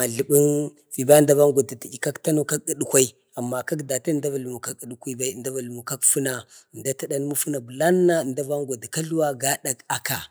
tə'yi kak tanu kak duwhai, amma əda vajləmə kak fəna. ʒmda tan na dalmu funa bəlanna, ənda varəngwadu kajluwa gadak aka.